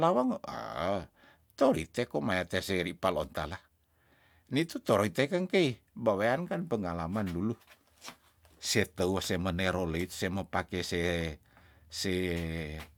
melelawang kwa ah torite komaya te seri paloon tala nitu toroite kengkeih bewean kan pengalaman dulu se teu semenero leit semo pake se se